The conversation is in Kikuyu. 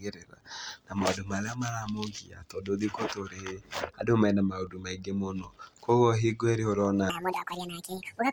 aragerera na maũndũ marĩa maramũgia, tondũ thikũ tũrĩ andũ mena maũndũ maingĩ mũno. Kogwo hingo ĩrĩa ũrona mũndũ wa kwaria nake rĩ, ũgakorwo